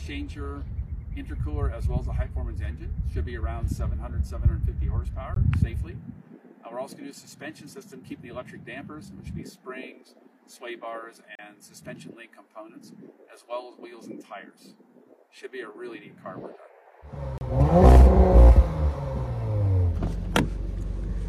exchanger, intercooler, as well as a high-performance engine. Should be around 700, 750 horsepower safely. Uh, we're also going to do a suspension system, keep the electric dampers, which would be springs, sway bars, and suspension link components, as well as wheels and tires. Should be a really neat car we're done.